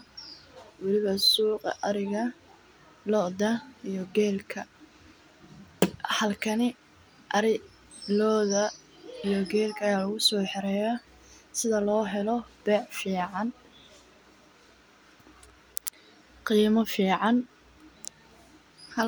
weliba suuqa ariga looda iyo geelka halkan ayaa lagu soo xiraya si loo helo beec fican iyo